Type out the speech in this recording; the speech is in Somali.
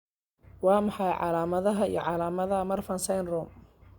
Waa maxay calaamadaha iyo calaamadaha Marfan syndrome?